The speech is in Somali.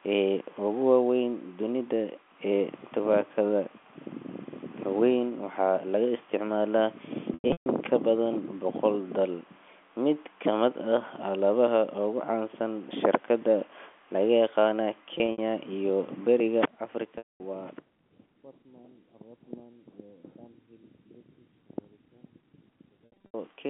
ee ugu waaweyn dunida ee tubaakada, iyadoo alaabteeda laga isticmaalo in ka badan boqol dal. Mid ka mid ah alaabada ugu caansan ee shirkaddan laga yaqaan Kenya iyo bariga Afrika waa Sportsman, Rothmans iyo Dunhill. British American Tobacco